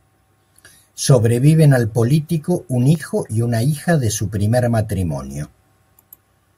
Sobreviven al político un hijo y una hija de su primer matrimonio.